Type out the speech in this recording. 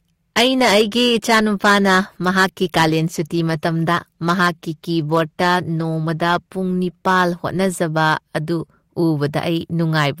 ꯑꯩꯅ ꯑꯩꯒꯤ ꯏꯆꯥꯅꯨꯄꯥꯅ ꯃꯍꯥꯛꯀꯤ ꯀꯥꯂꯦꯟ ꯁꯨꯇꯤ ꯃꯇꯝꯗ ꯃꯍꯥꯛꯀꯤ ꯀꯤꯕꯣꯔ꯭ꯗꯇ ꯅꯣꯡꯃꯗ ꯄꯨꯡ ꯅꯤꯄꯥꯜ ꯍꯣꯠꯅꯖꯕ ꯑꯗꯨ ꯎꯕꯗ ꯑꯩ ꯅꯨꯡꯉꯥꯏꯕ